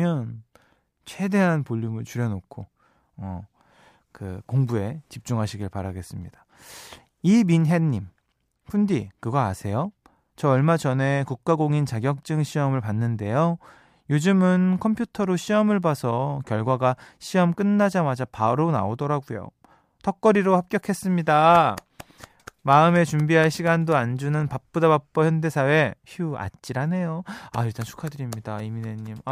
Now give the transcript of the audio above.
최대한 볼륨을 줄여놓고 어, 그 공부에 집중하시길 바라겠습니다. 이민혜님, 훈디 그거 아세요? 저 얼마 전에 국가공인 자격증 시험을 봤는데요. 요즘은 컴퓨터로 시험을 봐서 결과가 시험 끝나자마자 바로 나오더라고요. 턱걸이로 합격했습니다. 마음의 준비할 시간도 안 주는 바쁘다 바빠 현대사회 휴 아찔하네요. 아 일단 축하드립니다 이민혜님.